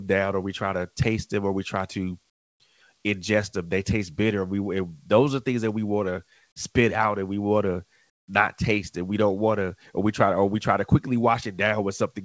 down, or we try to taste them, or we try to ingest them? They taste bitter. We it, those are things that we want to spit out, and we want to not taste it. We don't want to, or we try to, or we try to quickly wash it down with something